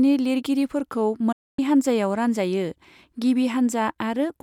लिरगिरिफोरखो हानजायाव रानजायो गिबि हानजा आरो